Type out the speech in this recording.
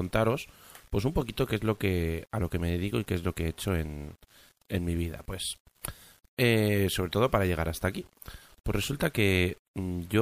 contaros pues un poquito qué es lo que a lo que me dedico y qué es lo que he hecho en, en mi vida, pues eh, sobre todo para llegar hasta aquí. Pues resulta que mm, yo